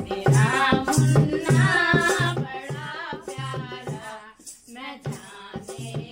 Meta.